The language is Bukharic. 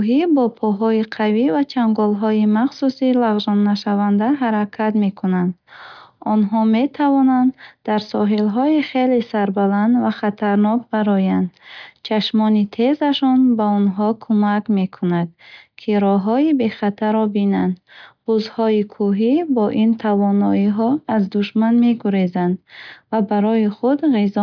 кӯҳӣ бо поҳои қавӣ ва чанголҳои махсуси лағжоннашаванда ҳаракат мекунанд. Онҳо метавонанд дар соҳилҳои хеле сарбаланд ва хатарнок бароянд. Чашмони тезашон ба онҳо кӯмак мекунад, ки роҳҳои бехатарро бинанд. Бузҳои кӯҳӣ бо ин тавоноиҳо аз душман мегурезанд ва барои худ ғизо